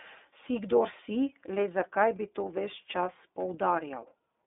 Si, kdor si, le zakaj bi to ves čas poudarjal.